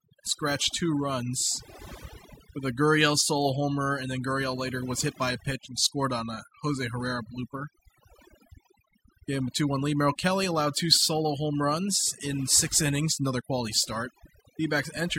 scratch two runs with a Gurriel solo homer, and then Gurriel later was hit by a pitch and scored on a Jose Herrera blooper. Gave him a 2 1 lead. Merrill Kelly allowed two solo home runs in six innings, another quality start. D backs entering